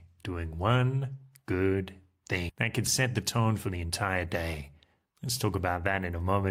doing one good thing, that could set the tone for the entire day. Let's talk about that in a moment.